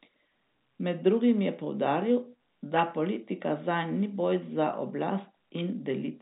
Med drugim je poudaril, da politika zanj ni boj za oblast in delitev